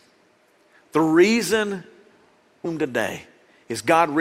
The reason room today is God